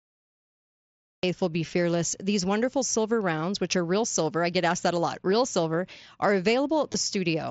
Show faithful, be fearless. These wonderful silver rounds, which are real silver, I get asked that a lot. Real silver are available at the studio.